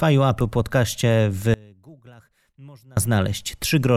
Apple Podcaście, w znaleźć 3 grosze